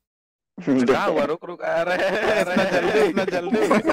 क्या हुआ रुक रुक आ रहे हैं इतना जल्दी